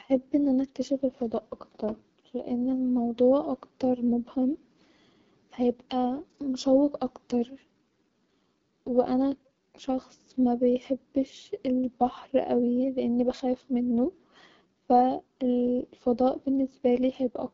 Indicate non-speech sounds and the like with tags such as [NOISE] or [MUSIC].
احب ان انا اكتشفف الفضاء اكتر-لان الموضوع اكتر مبهم-فا-هيبقي [HESITATION] موق اكتر-وانا شخص مبيحبش البحر اوي لاني بحاف منو-فا ال-فضاء بالنسبالي هيبقي